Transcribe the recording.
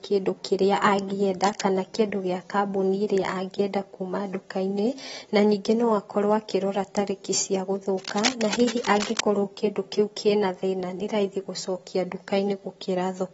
kĩndũ kĩrĩa angĩenda kana kĩndũ gĩa kambũni ĩrĩa angĩenda kuuma dukainĩ. Nanyingĩ noakorwo akĩrwo akĩrora tarĩki cia gũthũka nahihi angĩkorwo kĩndũ kĩu kĩna thĩĩna nĩraithi gũcokia duka-inĩ gũkĩra